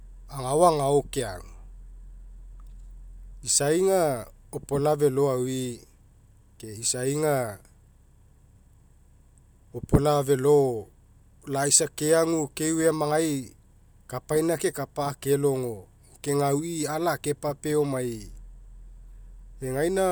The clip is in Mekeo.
agao agao keagu isai aga opola felo aui ke isai aga opola felo lai isa keagu kene amagai kapaina akekapa aberogo ke gaui ala akepapea omai egaina